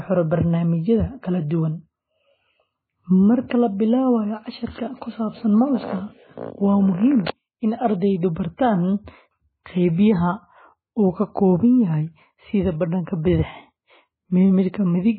xiro barnaamijyada kala duwan. Marka la bilaabayo casharka ku saabsan mouse-ka, waa muhiim in ardaydu bartaan qaybaha uu ka kooban yahay sida badhanka bidix, midig,